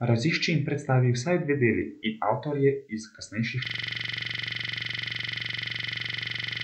Razišči in predstavi vsaj dve deli in avtorje iz kasnejših